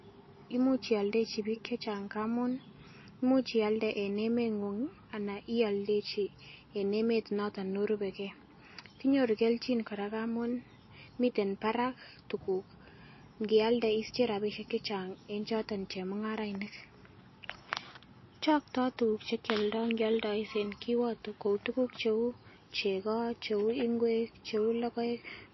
imuch ialde bik chechang ngamun imuch ialde en emengungi ana ialdechi en emet notok neorubekee kinyoru kelchin kora ngamun miten Barak tuguk nkialde isiche rapishek chechang en chotok chemungarainik chokto tuguk chekioldo ngioldois en kiwoto kou tuguk cheu chego cheu ngwek cheu logoek